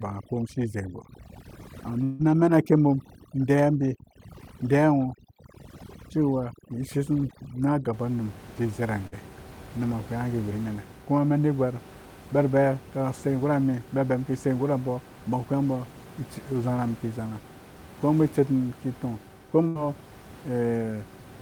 gabangha komun isi zei mun na amenakin umum ideyiwa abi ideyiwa ngho cewa mun iseimun na gaba unum zeizeragee unum a when gha gee i wuri mini kuma umen anergwa abirabɛ umum kisei guna men birabɛ umum kisei guna bo-mbo whembo uzerha umum ki zerhɛ awhengbo itsermu iki toõ. a whengbo